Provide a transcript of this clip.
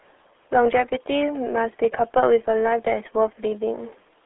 longevity must be coupled with A life that is worth living